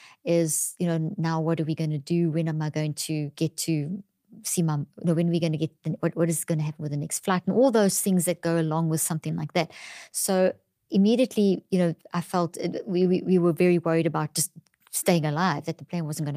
is, you know, now what are we going to do? When am I going to get to see my, when we're going to get, the, what, what is going to happen with the next flight and all those things that go along with something like that. So immediately, you know, I felt it, uh, we, we, we were very worried about just staying alive, that the plane wasn't going to